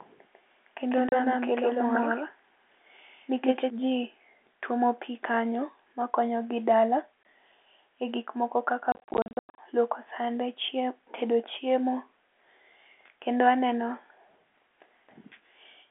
kendo nam kelo mor, nikech jii tuomo pii kanyo makonyo gi dala, e gik moko kaka puodho, lwoko sande, chiemo tedo chiemo. Kendo aneno